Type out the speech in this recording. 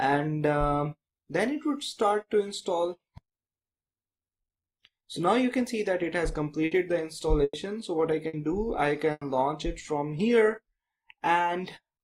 and um, then it would start to install. So now you can see that it has completed the installation. So what I can do, I can launch it from here and